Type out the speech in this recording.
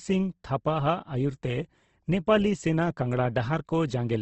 ᱥᱤᱝᱦᱚ ᱛᱷᱟᱯᱟ ᱟᱜ ᱟᱹᱭᱩᱨ ᱛᱮ ᱱᱮᱯᱟᱞᱤ ᱥᱮᱱᱟ ᱠᱟᱝᱲᱟ ᱰᱟᱦᱟᱨ ᱠᱚ ᱡᱟᱸᱜᱮ